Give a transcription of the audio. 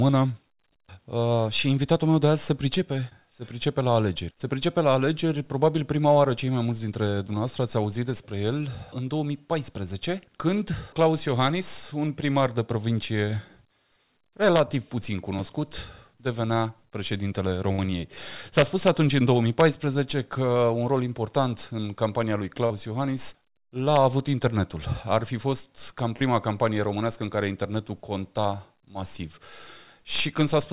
și invitatul meu de azi se pricepe, se pricepe la alegeri. Se pricepe la alegeri, probabil prima oară cei mai mulți dintre dumneavoastră ați auzit despre el în 2014, când Claus Iohannis, un primar de provincie relativ puțin cunoscut, devenea președintele României. S-a spus atunci, în 2014, că un rol important în campania lui Claus Iohannis l-a avut internetul. Ar fi fost cam prima campanie românească în care internetul conta masiv. Și când s-a spus